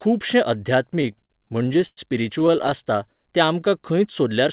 खुबशें अध्यात्मीक, म्हणजे स्पिरिच्युअल आसता, तें आमकां खंयच सोदल्यार